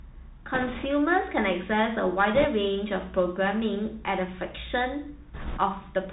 consumers can access a wider range of programming at a fraction of the